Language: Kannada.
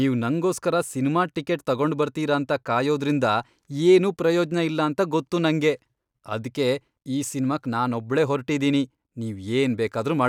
ನೀವ್ ನಂಗೋಸ್ಕರ ಸಿನ್ಮಾ ಟಿಕೆಟ್ ತಗೊಂಡ್ಬರ್ತೀರ ಅಂತ ಕಾಯೋದ್ರಿಂದ ಏನೂ ಪ್ರಯೋಜ್ನ ಇಲ್ಲಾಂತ ಗೊತ್ತು ನಂಗೆ. ಅದ್ಕೆ ಈ ಸಿನ್ಮಾಕ್ ನಾನೊಬ್ಳೇ ಹೊರ್ಟಿದೀನಿ, ನೀವ್ ಏನ್ ಬೇಕಾದ್ರೂ